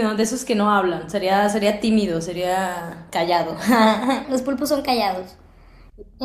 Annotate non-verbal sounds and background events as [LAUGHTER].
¿no? De esos que no hablan. Sería, sería tímido, sería callado. [LAUGHS] Los pulpos son callados. [LAUGHS]